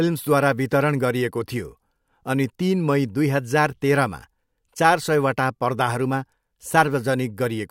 फिल्म्सद्वारा वितरण गरिएको थियो अनि तिन मई, दुई हजार तेह्रमा चार सयवटा पर्दाहरूमा सार्वजनिक गरिएको